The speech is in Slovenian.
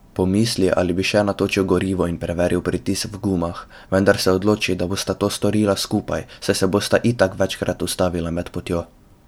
Pomisli, ali bi še natočil gorivo in preveril pritisk v gumah, vendar se odloči, da bosta to storila skupaj, saj se bosta itak večkrat ustavila med potjo.